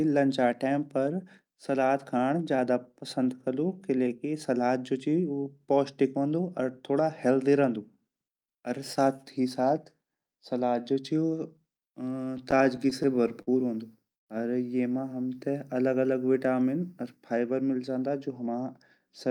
लंचा टाइम पर सलाद खांड ज़्यादा पसंद करलु किले की सलाद जू ची उ पोस्टिक वोंदु अर थोड़ा हेअल्थी रंदु अर साथ ही साथ सलाद जु ची उ ताज़गी से भरपूर रंदु अर यमा हमते अलग अलग विटामिन अर फाइबर मिल जांदा जु हमा